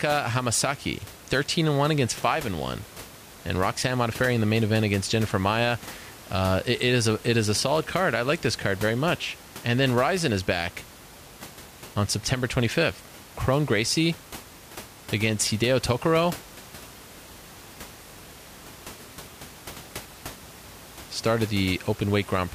Hamasaki. 13 and 1 against 5 and 1 and Roxanne Modafferi in the main event against Jennifer Maia. Uh, it, it is a it is a solid card. I like this card very much. And then Rizin is back on September 25th. Kron Gracie against Hideo Tokoro. Start of the Open Weight Grand